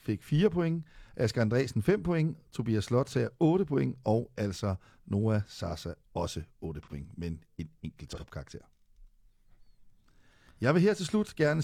fik 4 point, Asger Andresen 5 point, Tobias Slotsager 8 point, og altså Noah Sasa også 8 point, men en enkelt topkarakter. Jeg vil her til slut gerne